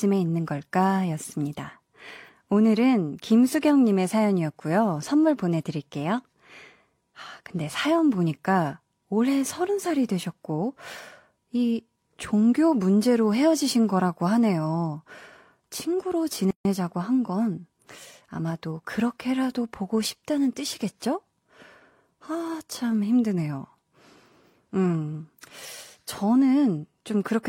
있는 걸까 였습니다. 오늘은 김수경님의 사연이었고요. 선물 보내드릴게요. 아, 근데 사연 보니까 올해 서른 살이 되셨고, 이 종교 문제로 헤어지신 거라고 하네요. 친구로 지내자고 한 건 아마도 그렇게라도 보고 싶다는 뜻이겠죠? 아, 참 힘드네요. 음. 저는 좀 그렇게